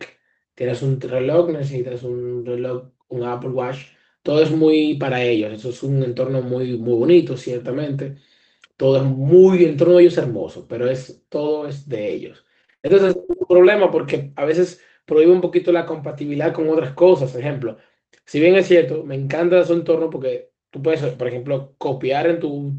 tienes un reloj, necesitas un reloj, un Apple Watch, todo es muy para ellos, eso es un entorno muy, muy bonito, ciertamente, todo es muy, el entorno de ellos es hermoso, pero es, todo es de ellos. Entonces, es un problema porque a veces prohíbe un poquito la compatibilidad con otras cosas. Ejemplo, si bien es cierto, me encanta su entorno porque tú puedes, por ejemplo, copiar en tu